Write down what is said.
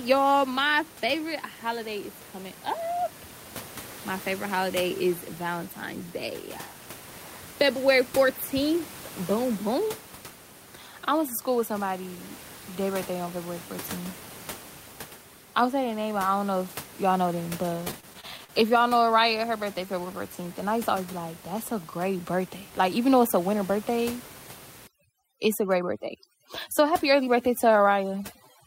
y'all, my favorite holiday is coming up. My favorite holiday is Valentine's Day. February 14th. Boom, boom. I went to school with somebody, day birthday on February 14th. I would say their name, I don't know if y'all know them, but if y'all know Araya, her birthday February 14th. And I used to always be like, that's a great birthday. Like, even though it's a winter birthday, it's a great birthday. So happy early birthday to Araya. but